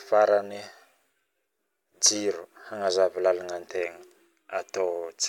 farany jiro atao